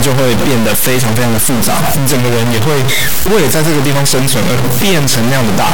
就会变得非常非常的复杂，你整个人也会。我也在这个地方生存而变成那样的大